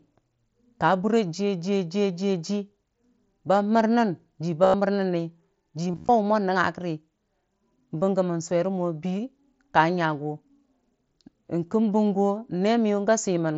kabəre ajiya, jiya ji, ba mərnən jii ba mər nənni jii fau mwə nangnga gəri bəge mən sʊwere mwə bii ka nyagu kən bugə nee miyʊ ga səmən